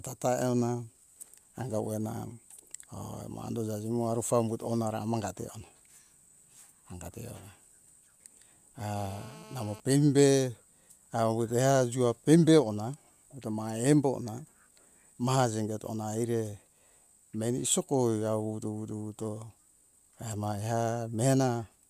tatata eona anga uena o mando jajemo arufambuto onara anga teona anga teona a namo peimbe awo de eajua peimbe ona eto mai embo hona ma jingatona eire meni soko jawo do do to emaea mehena